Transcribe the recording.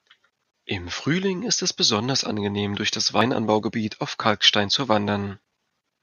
Im Frühling ist es besonders angenehm durch das Weinanbaugebiet auf Kalkstein zu wandern.